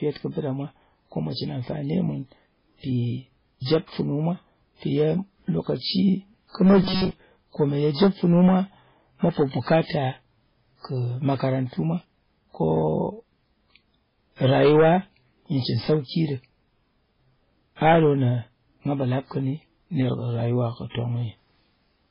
kɨ bɨ ɗa mwa ko mwa cɨn amfani mùn mpi jep funu mwa. Mpi ye lokaci kɨ me jɨ komeye jep funu mwa pò bukata kɨ makarantu mwa, ko rayuwa nyɨ cɨn sauki ɗɨ. A ɗo ne nga pò lap kɨni ner kɨ rayuwa pò tòng ɗo nyɨ,